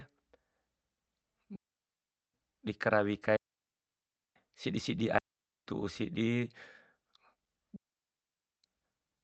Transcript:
di karawi kai, sidi sidi tu'u sidi,